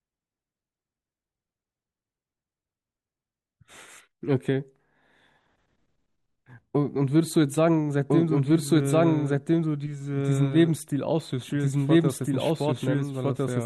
Okay. Und, und würdest du jetzt sagen, seitdem du diese, diesen Lebensstil ausführst, ich will jetzt- ich wollte das jetzt nicht Sport nennen, weil das ja